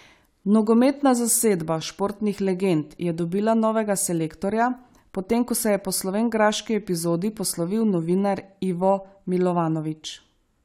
Nogometna zasedba športnih legend je dobila novega selektorja, potem ko se je po slovenjgraški epizodi poslovil novinar Ivo Milovanovič.